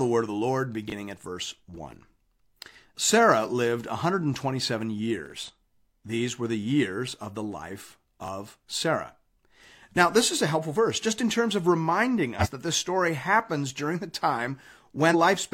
the word of the Lord, beginning at verse 1. Sarah lived 127 years. These were the years of the life of Sarah. Now, this is a helpful verse, just in terms of reminding that this story happens during the time when lifespans